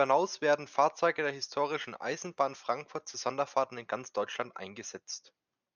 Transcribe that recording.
hinaus werden Fahrzeuge der Historischen Eisenbahn Frankfurt zu Sonderfahrten in ganz Deutschland eingesetzt.